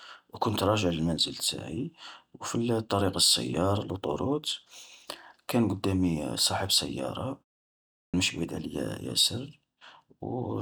وكنت راجع للمنزل تاعي، وفي طريق السيار لوطوروت، كان قدامي صاحب سيارة وكان مش بعيد ليا ياسر،